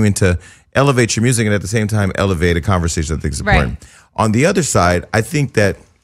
to elevate your music and at the same time elevate a conversation I think is important. Right. On the other side, I think that